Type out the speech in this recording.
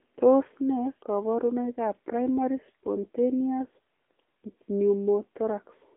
Tos nee koborunokab Primary spontaneous pneumothorax?